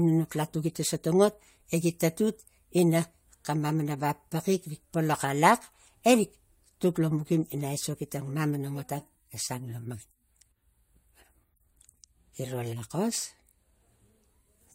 ina nuk asasinuki ta sotang ngot egi tatut ina xam mamana vap paxik rik polox alax erik tuk lo mukim ina aisoki tang mamana otang ga sang lo mari gir ne laxos em